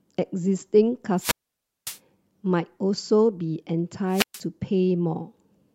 existing might also be enticed to pay more